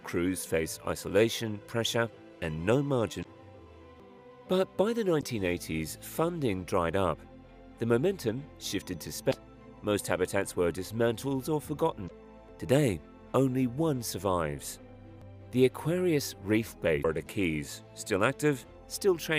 crews face isolation, pressure, and no margin But by the 1980s, funding dried up. The momentum shifted to space. Most habitats were dismantled or forgotten. Today, only one survives. The Aquarius Reef Base Florida Keys, still active, still training